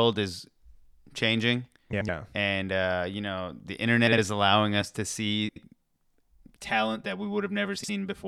is changing. Yeah. And uh, you know, the internet is allowing us to see talent that we would have never seen before.